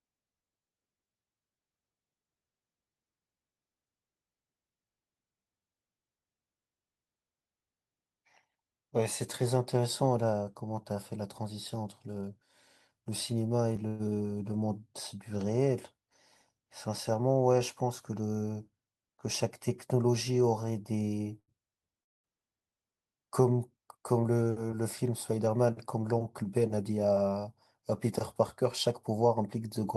Ouais, c'est très intéressant là, comment tu as fait la transition entre le, le cinéma et le, le monde du réel. Sincèrement, ouais, je pense que le que chaque technologie aurait des comme comme le, le film Spider-Man, comme l'oncle Ben a dit à, à Peter Parker, chaque pouvoir implique de